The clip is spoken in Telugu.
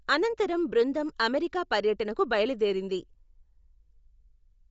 అనంతరం బృందం అమెరికా పర్యటనకు బయలుదేరింది.